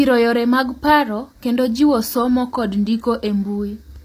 yore mag paro kendo jiwo somo kod ndiko e mbui.